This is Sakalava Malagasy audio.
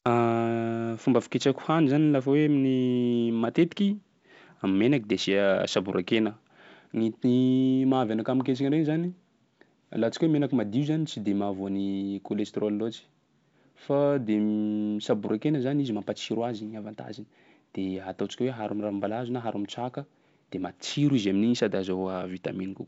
Fomba fiketrehako hany zany lafa hoe amin'ny matetiky am'menaky de asià saboran-kena. Ny ny mahavy anakah miketriky regny zany, alantsika hoe menaky madio zany tsy de mahavoa ny cholestérol loatsy, fa de saboran-kena zany izy mampatsiro azy igny avantageny. De ataontsika hoe araho am'ranom-balahazo na aharo am'traka de matsiro izy amin'igny sady azahoà vitamine kokoa.